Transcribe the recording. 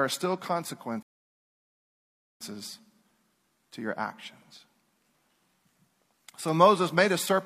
are still consequences to your actions. So Moses made a serpent